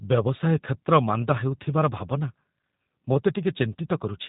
ବ୍ୟବସାୟ କ୍ଷେତ୍ର ମାନ୍ଦା ହେଉଥିବାର ଭାବନା ମୋତେ ଟିକେ ଚିନ୍ତିତ କରୁଛି।